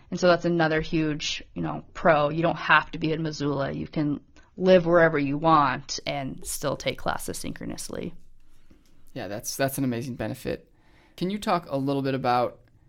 And so that's another huge, you know, pro. You don't have to be in Missoula. You can live wherever you want and still take classes synchronously. Yeah, that's that's an amazing benefit. Can you talk a little bit about